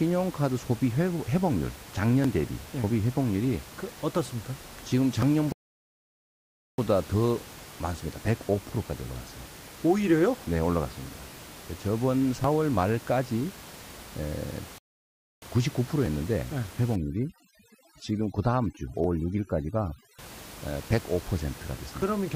신용카드 소비 회복, 률 작년 대비 네. 소비 회복률이 그 어떻습니까? 지금 작년보다 더 많습니다. 105%까지 올라갔어요. 오히려요? 네, 올라갔습니다. 그 저번 4월 말까지 99%였는데 네. 예. 회복률이 지금 그 다음 주 5월 6일까지가 105%가 됐습니다. 그러면